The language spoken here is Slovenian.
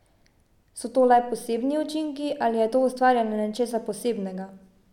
So to le posebni učinki ali je to ustvarjanje nečesa posebnega?